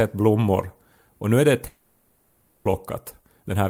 sett blommor. Och nu är det plockat den här